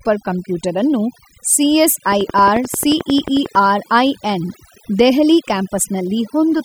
Super ಕಂಪ್ಯೂಟರನ್ನು CSIR CEERI ನ ದೆಹಲಿ ಕ್ಯಾಂಪಸ್ನಲ್ಲಿ ಹೊಂದುತ್ತದೆ.